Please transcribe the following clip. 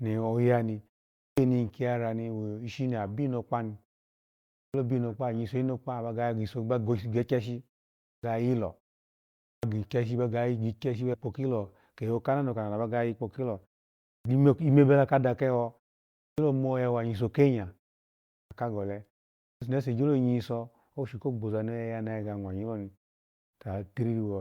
Ni oya oye ni kiyara wo ishi na binokpa ni, agyolo bi nakpa, ayiso inokpa abaga gigya shi ga yilo, bagi gyashi ga kpokilo, keho kanaho kanano baga yikpokilo gbi mebela ka dakeho, agyolo mo bawa agyiso kenya kaha gole, owoni ase gyo yi so oshu ko gboza no yaya gege ya mwanyi loni, ta ta tiriri